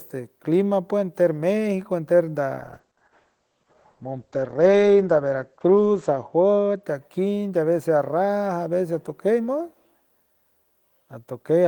este clima pues enter mexico, enter da monterrey, da veracruz, sajuet tajkim de a veces de arram de a veces atokey mod atokey